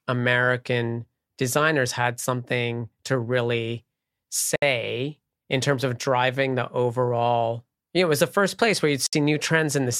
American designers had something to really say in terms of driving the overall. You know, it was the first place where you'd see new trends in the